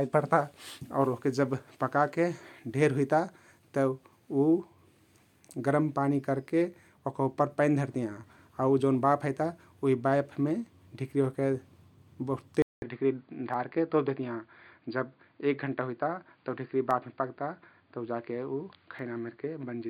पर्ता आउर ओहके जब पकाके ढेर हुइता तउ उ गरम पानी करके ओहका उप्पर पैन धरतियाँ आउ जउन बाफ आइता उही बाफमे ढिकरी ओहके बहुत ढेर ढिकरी डारके तोप देहतियाँ । जब एक घण्टा हुइता तउके ढिकरी बाफमे पक्ता तउ जा के उ खैना मेरके बनजिता